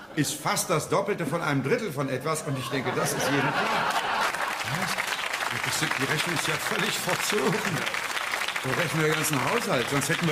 ist fast das Doppelte von einem Drittel von etwas. Und ich denke, das ist jedem klar. Die Rechnung ist ja völlig verzogen. So rechnen wir den ganzen Haushalt, sonst hätten wir